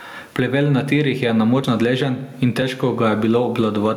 Plevel na tirih je na moč nadležen in težko ga je bilo obvladovati.